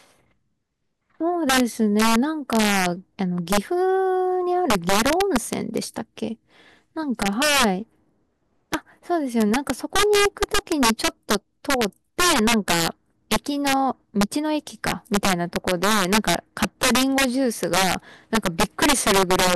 そうですね、なんか、あの、岐阜にある下呂温泉でしたっけなんか、はい。あ、そうですよね。なんかそこに行くときにちょっと通って、なんか駅の、道の駅か、みたいなとこで、なんか買ったリンゴジュースが、なんかびっくりするぐらい